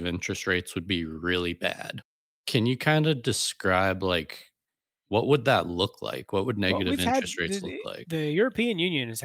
interest rates would be really bad. Can you kind of describe like what would that look like? What would negative well, interest had, rates the, look like? The European Union has